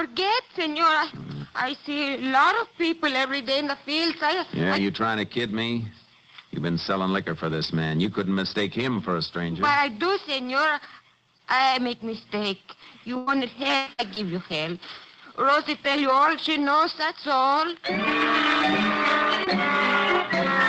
forget, senor. I, mm. I see a lot of people every day in the fields. I, yeah, I... you trying to kid me? You've been selling liquor for this man. You couldn't mistake him for a stranger. But I do, senor. I make mistake. You wanted help, I give you help. Rosie tell you all she knows, that's all.